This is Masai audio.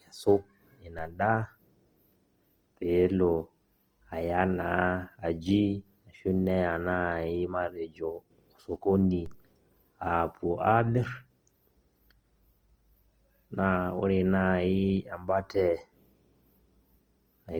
akesu inadaa, peelo aya naa aji ashu neya nai matejo osokoni apuo amir, naa ore nai embate